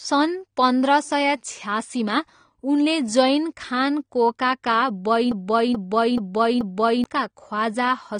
सन् पन्ध्र सय छयासीमा उनले जैन खान कोकाका बैनेउलो हेरातका ख्वाजा